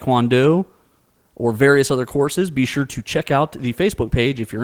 taekwondo, or various other courses. Be sure to check out the Facebook page if you're